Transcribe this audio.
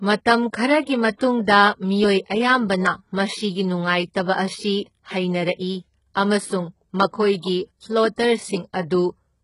ꯃꯇꯝ ꯈꯔꯒꯤ ꯃꯇꯨꯡꯗ ꯃꯤꯑꯣꯏ ꯑꯌꯥꯝꯕꯅ ꯃꯁꯤꯒꯤ ꯅꯨꯡꯉꯥꯏꯇꯕ ꯑꯁꯤ ꯍꯩꯅꯔꯛꯏ ꯑꯃꯁꯨꯡ ꯃꯈꯣꯏꯒꯤ ꯐ꯭ꯂꯣꯇꯔꯁꯤꯡ ꯑꯗꯨ